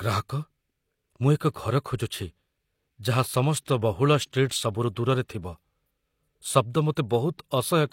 ଗ୍ରାହକ "ମୁଁ ଏକ ଘର ଖୋଜୁଛି ଯାହା ସମସ୍ତ ବହୁଳ ଷ୍ଟ୍ରୀଟ୍‌ସବୁରୁ ଦୂରରେ ଥିବ ଶବ୍ଦ ମୋତେ ବହୁତ ଅସହ୍ୟକର